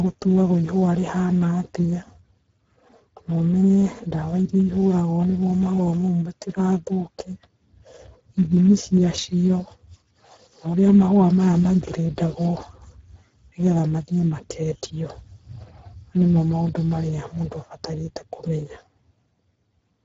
gutuagwo ihua rihana atia, nomenye dawa iria ihuragwo niguo mahua mau matigathuke , ithimi ciacio noria mahua maya magridagwo nigetha mathie makendio. Mau nimo maundu maria mundu abatarite kumenya .